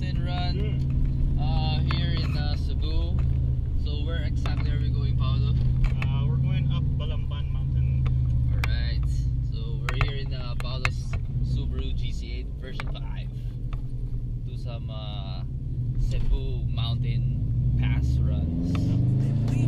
run uh, here in uh, Cebu. So where exactly are we going, Paolo? Uh, we're going up Balamban Mountain. Alright, so we're here in uh, Paolo's Subaru GC8 version 5 to some uh, Cebu mountain